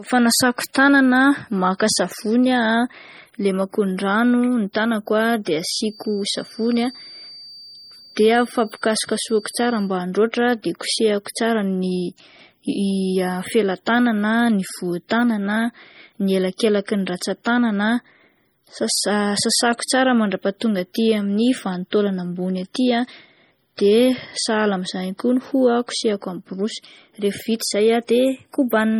fanasako tanana ah, maka savony aho ah, lemako ny rano ny tanako ah de asiako savony ah, de afampikasokasohako tsara mba handroatra de kosehiko tsara ny i fela-tanana ny voho-tanana ny elakelakin'ny ratsatanana ah, sasa sasako tsara mandrapaha-tonga amin'ny vanitaolana ambony aty de sahala amin'izay ihany koa ny hoho ah kosehiko amin'ny borosy, rehefa vita izay ah de kobanina.